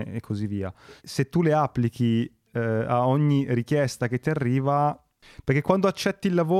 e così via. Se tu le applichi eh, a ogni richiesta che ti arriva, perché quando accetti il